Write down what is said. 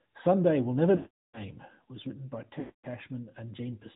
"Sunday Will Never Same" was written by Terry Cashman and Gene